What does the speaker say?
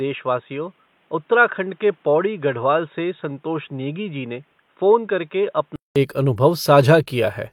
देशवासियो, उत्तराखण्ड के पौड़ी गढ़वाल से संतोष नेगी जी ने फ़ोन करके अपना एक अनुभव साझा किया है।